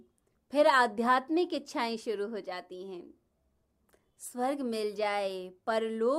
फिर आध्यात्मिक इच्छाएं शुरू हो जाती हैं स्वर्ग मिल जाए परलोक